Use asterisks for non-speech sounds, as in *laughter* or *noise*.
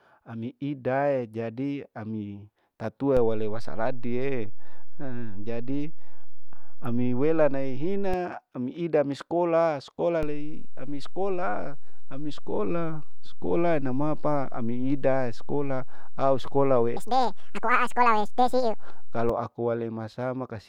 ami idae jadi ami tatuae wale wasaladiee *hesitation* jadi, ami welanaihina ami ida mei skola skola lei ami skola ami skola skola namapa ami ida iskola skola ami ida au we sd ako aa skola westesiu kalu aku male masa ma